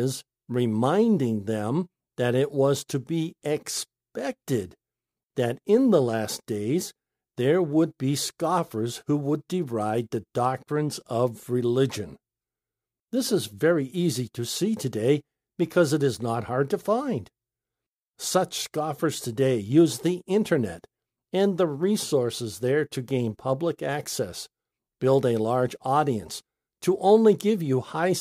is reminding them that it was to be expected that in the last days there would be scoffers who would deride the doctrines of religion. This is very easy to see today because it is not hard to find. Such scoffers today use the internet and the resources there to gain public access, build a large audience, to only give you high